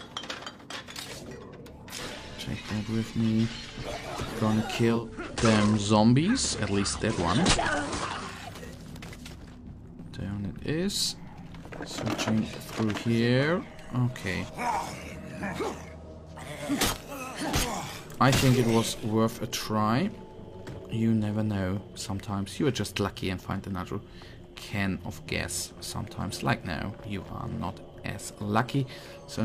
Check that with me. Gonna kill them zombies, at least that one. Down it is. Searching through here. Okay. I think it was worth a try. You never know. Sometimes you are just lucky and find another can of gas sometimes like now. You are not as lucky. So